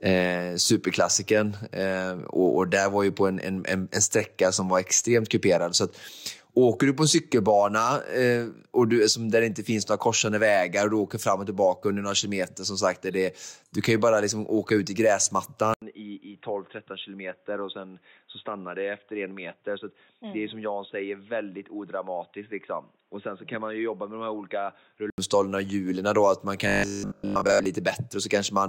eh, superklassikern. Eh, och, och, där var ju på en, en, en, sträcka som var extremt kuperad. Så att, Åker du på en cykelbana eh, och du, som där det inte finns några korsande vägar och du åker fram och tillbaka under några kilometer, som sagt, det, du kan ju bara liksom åka ut i gräsmattan i, i 12-13 kilometer och sen så stannar det efter en meter. Så mm. Det är som Jan säger, väldigt odramatiskt. Liksom. Och sen så kan man ju jobba med de här olika rullstolarna och hjulen. Då, att man kan till exempel, när man behöver lite bättre, så kanske man